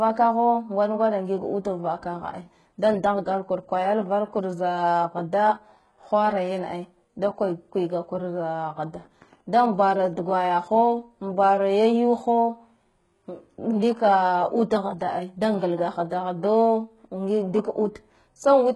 vakaha ngwaɗngwaɗa ngig uda vakaha ai, da ndahgakur kway var kur za hda hwara ai da kwaikwigwa kur za hda da bara duguwai ha bawa yaya yuha ndika uda ya hda ai hada hdo ndik ude tsan